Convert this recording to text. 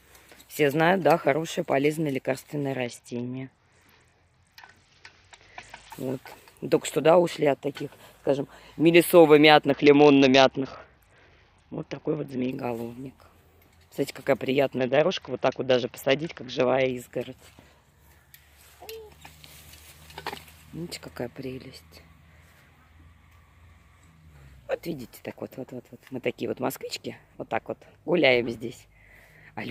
Все знают, да, хорошее, полезное лекарственное растение. Вот. Только что, да, ушли от таких, скажем, мелисово-мятных, лимонно-мятных. Вот такой вот змееголовник. Кстати, какая приятная дорожка. Вот так вот даже посадить, как живая изгородь. Видите, какая прелесть. Вот видите, так вот, вот, вот, вот. Мы такие вот москвички, вот так вот гуляем здесь. А